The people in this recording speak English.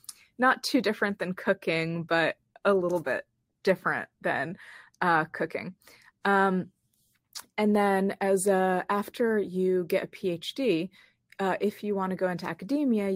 not too different than cooking, but a little bit different than uh, cooking. Um, and then, as a, after you get a PhD, uh, if you want to go into academia,